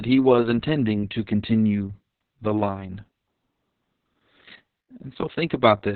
he was intending to continue the line. And so think about